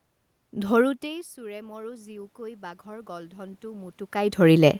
ধৰোতেই চোৰে মৰোঁ জীওঁকৈ বাঘৰ গলধনটো মোটোকাই ধৰিলে